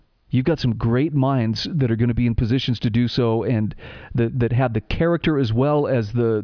you've got some great minds that are going to be in positions to do so and that, that have the character as well as the,